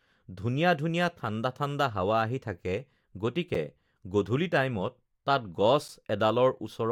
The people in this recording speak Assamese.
ধুনীয়া ধুনীয়া ঠাণ্ডা ঠাণ্ডা হাৱা আহি থাকে গতিকে গধূলি টাইমত তাত গছ এডালৰ ওচৰত